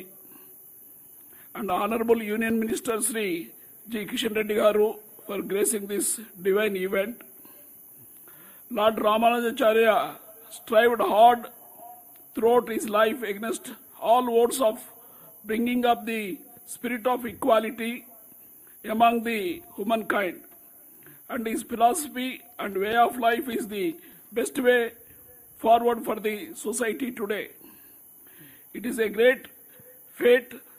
and Honorable Union Minister Sri G. Kishan Reddy Garu for gracing this divine event. Lord Ramanujacharya strived hard throughout his life against all odds of bringing up the spirit of equality among the humankind. And his philosophy and way of life is the best way forward for the society today. It is a great fate